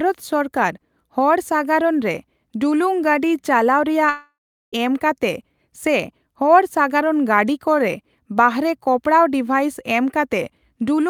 ᱛᱷᱟᱤᱛ ᱥᱚᱨᱠᱟᱨ ᱦᱚᱲ ᱥᱟᱜᱟᱲᱚᱱ ᱨᱮ ᱰᱩᱞᱩᱝ ᱜᱟᱹᱰᱤ ᱪᱟᱞᱟᱣ ᱨᱮᱭᱟᱜ ᱮᱢ ᱠᱟᱛᱮ ᱥᱮ ᱦᱚᱲ ᱥᱟᱜᱟᱲᱚᱱ ᱜᱟᱹᱰᱤ ᱠᱚᱨᱮ ᱵᱟᱨᱦᱮ ᱠᱚᱯᱲᱟᱣ ᱰᱤᱵᱷᱟᱭᱤᱥ ᱮᱢ ᱠᱟᱛᱮ ᱰᱩᱞᱩᱝ